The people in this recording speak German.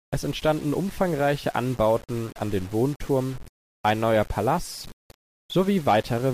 Es entstanden umfangreiche Anbauten an den Wohnturm, ein neuer Palas sowie weitere